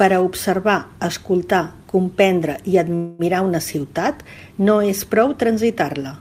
Per a observar, escoltar, comprendre i admirar una ciutat no és prou transitar-la.